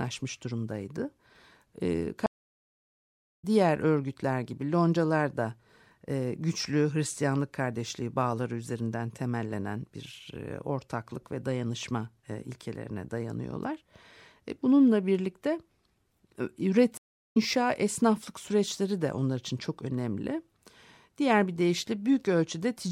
durumdaydı. E, diğer örgütler gibi loncalar da güçlü Hristiyanlık kardeşliği bağları üzerinden temellenen bir ortaklık ve dayanışma ilkelerine dayanıyorlar. Bununla birlikte üretim, inşa, esnaflık süreçleri de onlar için çok önemli. Diğer bir deyişle büyük ölçüde